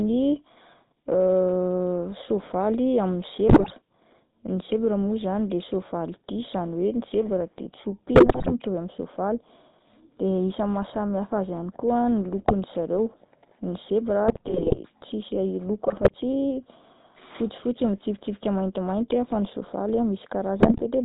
ny soavaly amin'ny zebra, ny zebra moa zany dia soavaly dia izany hoe ny zebra de tsy ompiana mitovy amin'ny soavaly, de isan'ny maha samy hafa azy koa ny lokony zareo, ny zebra ah de tsisy loko afa-tsy fotsifotsy mitsipitsipika maintimainty ah fa ny soavaly ah misy karazany be dia